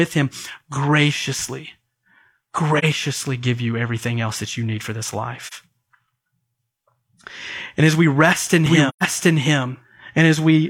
with him, graciously, graciously give you everything else that you need for this life? And as we rest in him, and as we